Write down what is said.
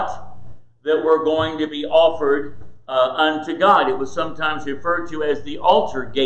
that were going to be offered uh, unto God. It was sometimes referred to as the altar gate